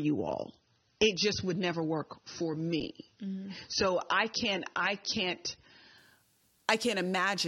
you all. It just would never work for me. Mm-hmm. So I can't I can't I can't imagine